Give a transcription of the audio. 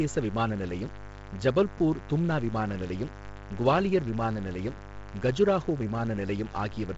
விமான நிலையம், ஜபல்பூர் தும்னா விமான நிலையம், குவாலியர் விமான நிலையம், கஜுராஹோ விமான நிலையம் ஆகியவற்றிலும்